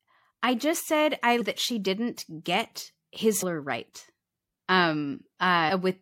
I just said I that she didn't get his color right. Um, uh, uh, with,